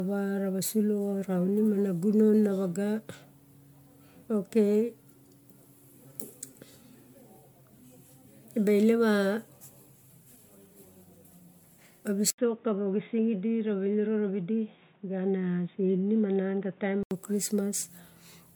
rava sula raunim ang gunon ana vaga. Ok di bai lepa a visok kavongising idi rava viniro ravidi gaba sixinim anan ka taem moxa krismas